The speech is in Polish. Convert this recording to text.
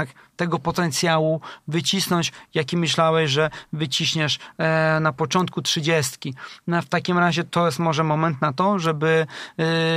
tego potencjału wycisnąć, jaki myślałeś, że wyciśniesz e, na początku 30. No, w takim razie to jest może moment na to, żeby, e,